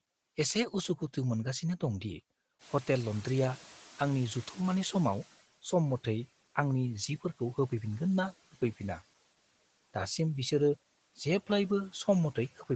एसे उसुखुथु मोनगासिनो दं दि, हटेल लन्ड्रीआ आंनि जथुम्मानि समाव सम मथै आंनि जिफोरखौ होफैफिनगोन ना होफैफिना। दासिम, बिसोरो जेब्लायबो सम मथै होफैफेराखै।